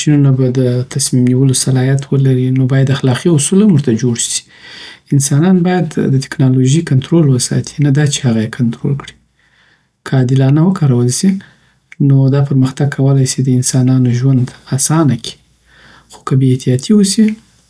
ماشینونه به د دتصمیم نیولو صلاحیت ولري، نو باید اخلاقی اصول هم تورته جوړ سی انسانان باید د ټکنالوژۍ کنټرول وساتي، نه دا چې هغه یې کنټرول کړي. که عادلانه وکارول شي، نو دا پرمختګ کولی سی دانسانانو ژوند اسانه کړي. خو که بې احتیاطه شي،